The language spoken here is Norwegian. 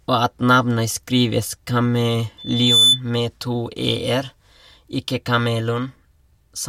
Og at navnet skrives kameleon - med to e-er - ikke "Kamelon",